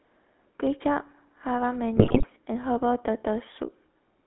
Kway Chap Harum Manis and Herbal Turtle Soup